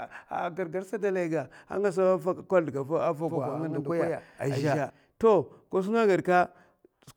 gagar sa a dalay ga, anga sa kozlokona a vogwa a nga ndokoya, ka sun